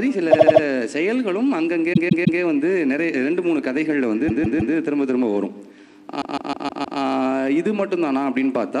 சில செயல்களும் அங்கங்கே வந்து நிறைய ரெண்டு மூணு கதைகளில் வந்து திரும்ப திரும்ப வரும் இது மட்டும்தானா அப்படின்னு பார்த்தா